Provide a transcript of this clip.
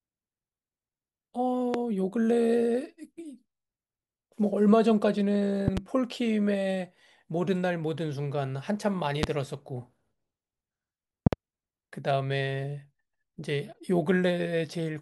어, 요 근래, 뭐 얼마 전까지는 폴킴의 모든 날 모든 순간 한참 많이 들었었고, 그다음에 이제 요 근래 제일